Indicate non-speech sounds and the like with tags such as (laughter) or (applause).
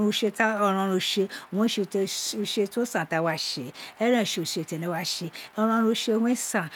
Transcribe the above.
(hesitation) ne tse utse ti o san ta wa tse, eren ne tse utse tene wa tse, oronron utse re san